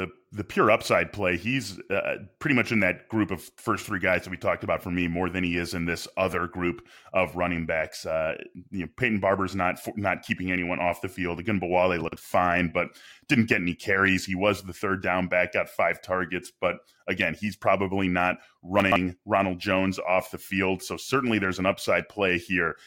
the pure upside play, he's uh, pretty much in that group of first three guys that we talked about for me more than he is in this other group of running backs. Uh, you know, Peyton Barber's not not keeping anyone off the field. Ogunbowale looked fine, but didn't get any carries. He was the third down back, got five targets, but again, he's probably not running Ronald Jones off the field. So certainly there's an upside play here,